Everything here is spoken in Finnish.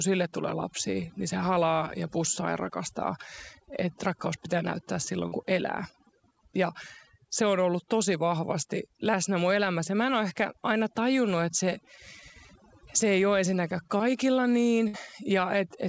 sille tulee lapsi, niin se halaa ja pussaa ja rakastaa. Että rakkaus pitää näyttää silloin, kun elää. Ja se on ollut tosi vahvasti läsnä mun elämässä. Mä en ole ehkä aina tajunnut, että se, se ei ole ensinnäkään kaikilla niin. Ja että et